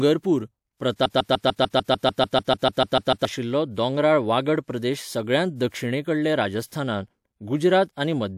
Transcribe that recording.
डूंगरपूर, प्रतापगढ, आशिल्लो दोंगराळ वागड प्रदेश सगळ्यांत दक्षिणेकडले राजस्थानांत, गुजरात आनी मध्य